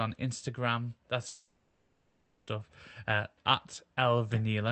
on Instagram. That's stuff. Uh, at El Vinilo.